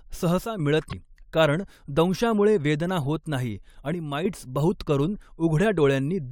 सहसा मिळत कारण दंशामुळे वेदना होत नाही आणि माइट्स बहुतकरून उघड्या डोळ्यांनी